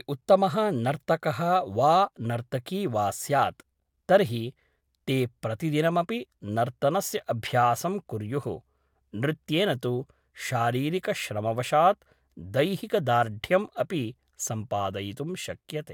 उत्तमः नर्तकः वा नर्तकी वा स्यात् तर्हि ते प्रतिदिनमपि नर्तनस्य अभ्यासं कुर्युः नृत्येन तु शारीरिकश्रमवशात् दैहिकदार्ढ्यम् अपि सम्पादयितुं शक्यते